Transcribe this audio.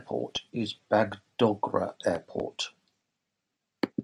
airport is Bagdogra airport.